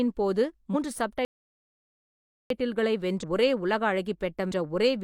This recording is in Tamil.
போது மூன்று சப்டைட்டில்களை வென்ற ஒரே உலக அழகி பெட்டம் வென்ற ஒரே